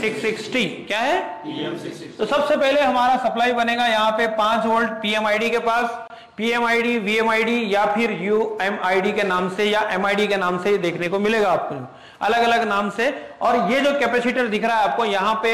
six क्या है तो सबसे पहले हमारा सप्लाई बनेगा यहाँ पे पांच वोल्ट पीएम के पास पीएमआईडी वीएमआईडी या फिर यू के नाम से या एम के नाम से देखने को मिलेगा आपको अलग अलग नाम से और ये जो कैपेसिटर दिख रहा है आपको यहाँ पे